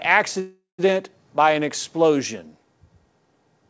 accident, by an explosion.